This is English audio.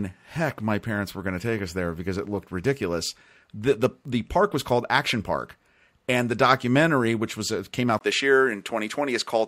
heck my parents were going to take us there because it looked ridiculous. The, the the park was called Action Park and the documentary which was uh, came out this year in 2020 is called